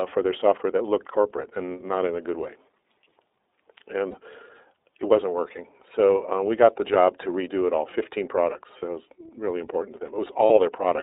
for their software that looked corporate and not in a good way, and it wasn't working. So uh, we got the job to redo it all, 15 products. So it was really important to them. It was all their product